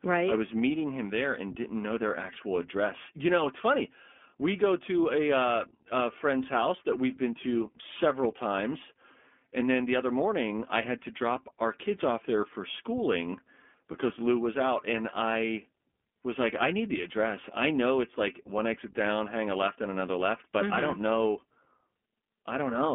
Right. I was meeting him there and didn't know their actual address. You know, it's funny. We go to a, uh, a friend's house that we've been to several times. And then the other morning, I had to drop our kids off there for schooling because Lou was out. And I was like, I need the address. I know it's like one exit down, hang a left and another left, but mm-hmm. I don't know. I don't know